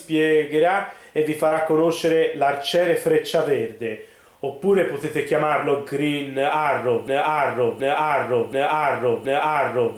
spiegherà e vi farà conoscere l'arciere freccia verde, oppure potete chiamarlo Green Arrow